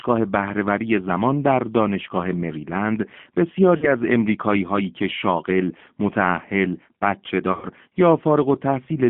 بهرهوری زمان در دانشگاه مریلند بسیاری از امریکایی هایی که شاغل، متعهل، بچهدار یا فارغ و تحصیل